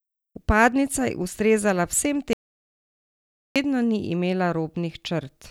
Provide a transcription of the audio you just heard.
Vpadnica je ustrezala vsem tem vedno ni imela robnih črt!